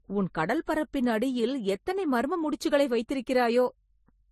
உன் கடல்பரப்பின் அடியில் எத்தனை மர்ம முடிச்சுகளை வைத்திருக்கிறாயோ...